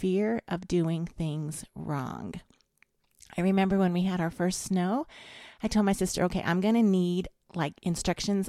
fear of doing things wrong. I remember when we had our first snow, I told my sister, okay, I'm going to need like instructions